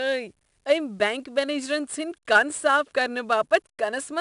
وٲے ! امۍ بینٛک منیجرن ژھٕنۍ كن صاف كرنہٕ باپت کنس